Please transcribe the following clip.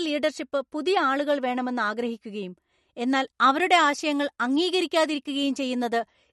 leadership പുതിയ ആളുകൾ വേണമെന്ന് ആഗ്രഹിക്കുകയും എന്നാൽ അവരുടെ ആശയങ്ങൾ അംഗീകരിക്കാതിരിക്കുകയും ചെയ്യുന്നത്